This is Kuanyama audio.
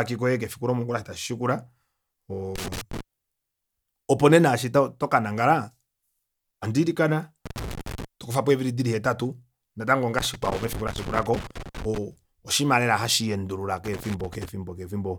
koye kefiku lomongula eshi tashi shikula oo opo nee naashi to tokanangala handi likana tokofapo eevili dili hetatu natango onga shikwao mefiku lashikulako o oshiima lela hashi leendulula keefimbo keefimbo keefimbo